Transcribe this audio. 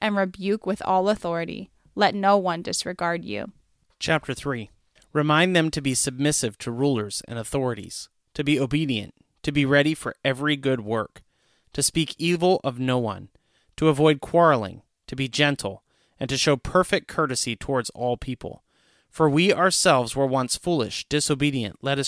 and rebuke with all authority. Let no one disregard you. Chapter 3 Remind them to be submissive to rulers and authorities, to be obedient to be ready for every good work, to speak evil of no one, to avoid quarreling, to be gentle, and to show perfect courtesy towards all people. For we ourselves were once foolish, disobedient, led